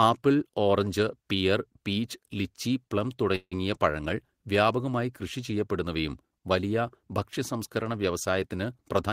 apple, orange, pear, peach, lychee, plum തുടങ്ങിയ പഴങ്ങൾ വ്യാപകമായി കൃഷി ചെയ്യപ്പെടുന്നവയും വലിയ ഭക്ഷ്യസംസ്കരണ വ്യവസായത്തിന്